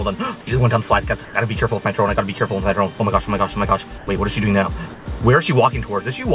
hold on. She just went down the slide, guys. I gotta be careful with my drone. I gotta be careful with my drone. Oh my gosh, oh my gosh, oh my gosh. Wait, what is she doing now? Where is she walking towards? Is she